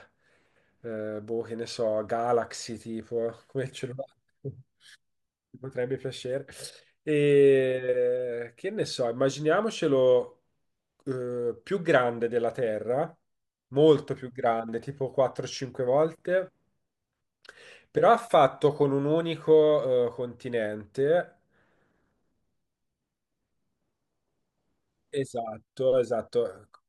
eh, boh, che ne so, Galaxy tipo, come ce l'ho? Mi Potrebbe piacere. E che ne so, immaginiamocelo eh, più grande della Terra, molto più grande, tipo 4-5 volte, però fatto con un unico eh, continente. Esatto, esatto,